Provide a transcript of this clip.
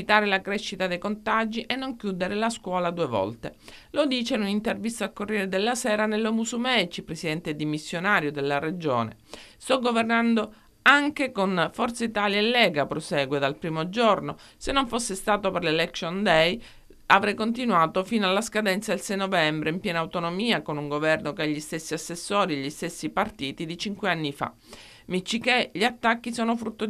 evitare la crescita dei contagi e non chiudere la scuola due volte. Lo dice in un'intervista al Corriere della Sera Nello Musumeci, presidente dimissionario della regione. Sto governando anche con Forza Italia e Lega, prosegue dal primo giorno. Se non fosse stato per l'Election Day, avrei continuato fino alla scadenza del 6 novembre in piena autonomia con un governo che ha gli stessi assessori, gli stessi partiti di cinque anni fa. Miccichè, gli attacchi sono frutto